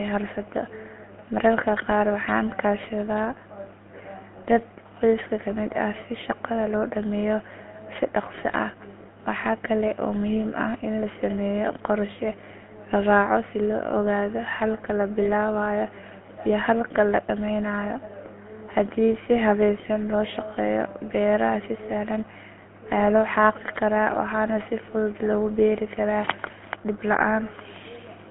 harsato. Mararka qaar waxaan kaashadaa dad qoyska ka mid ah si shaqada loo dhameeyo si dhakhso ah. Waxa kale oo muhiim ah in la sameeyo qorshe la raaco si loo ogaado halka la bilaabayo iyo halka la dhammaynayo. Haddii si habaysan loo shaqeeyo, beeraha si sahlan ayaa loo xaaqi karaa waxaana si fudud loogu beeri karaa dibi laan.